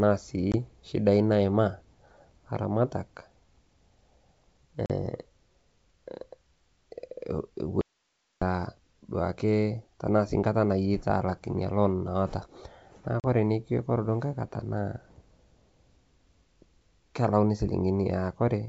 tanaa sii shidai naimaa ilaramatak, ewen duake tanaa sii nkata nayeita aalak inia loon naata. Naaku ore nekwe, ore ngae kata naa kelauni silingini aa kore